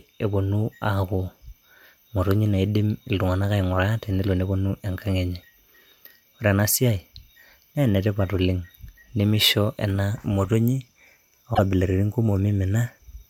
eponu aaku motonyik naidim iltung'anak aing'ura tenelo neponu enkang' enye. Ore ena siai naa enetipat oleng' nemisho ena motonyik o nkabilaritin kumok mimina